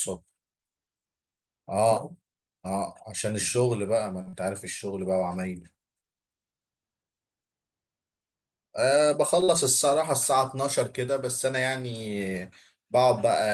الصبح اه اه عشان الشغل بقى ما انت عارف الشغل بقى وعمايل أه بخلص الصراحة الساعة 12 كده بس أنا يعني بقعد بقى